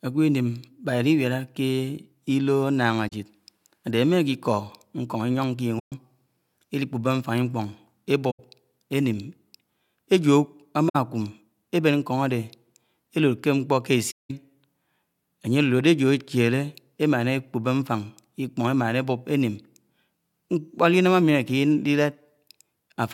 ágwo̱ ínim m̃bãhá iliẁála ḱe llo ànñáng ajid áde émákiḱo ñkon ìyoñ ké Íwáṉ, elikpub́e ñfan Ìkp̀ong. ébob enim èjo āmaḱum, ében nko̱n áde. élo̱d ḱe ñkpo ḱe essién, ányé álo̱lo̱dē. ẽjo áćhèlé, émaña ékṕube ñfan Iḱpon. émáña ébob énim. álińam̃ ámi akẽme. ilĺad áfan